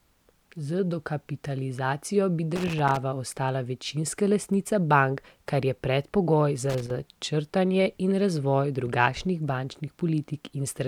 Z dokapitalizacijo bi država ostala večinska lastnica bank, kar je predpogoj za začrtanje in razvoj drugačnih bančnih politik in